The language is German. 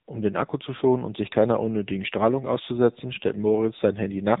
Um den Akku zu schonen und sich keiner unnötigen Strahlung auszusetzen, stellt Moritz sein Handy nachts